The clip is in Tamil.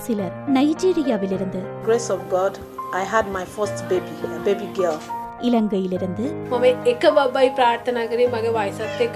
சிலர் நைஜீரியாவிலிருந்து இலங்கையிலிருந்து